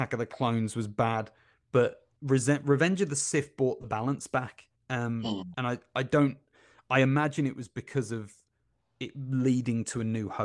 of the Clones was bad, but Revenge of the Sith brought the balance back. Um, hmm. and I, I don't, I imagine it was because of it leading to A New